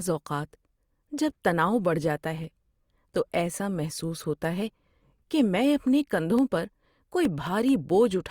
اوقات، جب تناؤ بڑھ جاتا ہے تو ایسا محسوس ہوتا ہے کہ میں اپنے کندھوں پر کوئی بھاری بوجھ اٹھا